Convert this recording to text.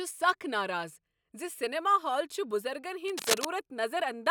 چھس سخ ناراض ز سینما ہال چھ بُزرگن ہندۍ ضرورت نظر